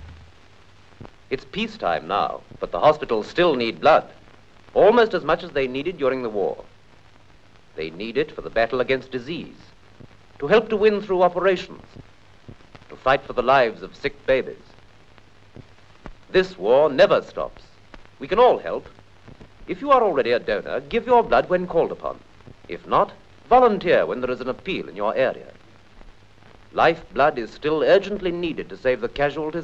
It's peacetime now, but the hospitals still need blood, almost as much as they needed during the war. They need it for the battle against disease, to help to win through operations, to fight for the lives of sick babies. This war never stops. We can all help. If you are already a donor, give your blood when called upon. If not, Volunteer when there is an appeal in your area. Lifeblood is still urgently needed to save the casualties